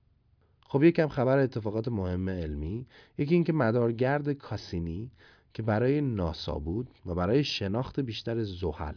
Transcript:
خب یکم خبر اتفاقات مهم علمی یکی اینکه مدارگرد کاسینی که برای ناسا بود و برای شناخت بیشتر زحل